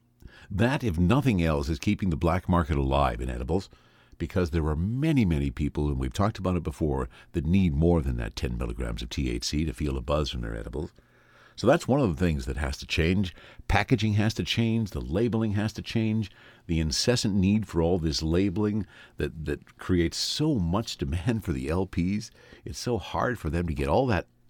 That, if nothing else, is keeping the black market alive in edibles because there are many, many people, and we've talked about it before, that need more than that 10 milligrams of THC to feel a buzz from their edibles. So that's one of the things that has to change. Packaging has to change, the labeling has to change, the incessant need for all this labeling that, that creates so much demand for the LPs. It's so hard for them to get all that